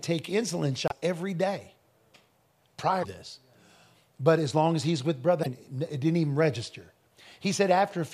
take insulin shots every day prior this. But as long as he's with Brother Hagin, it didn't even register. He said after a